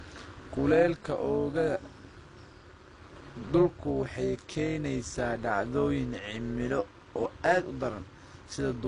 Kulaylka oogada dhulku waxay keenaysaa dhacdooyin cimilo oo aad u daran, sida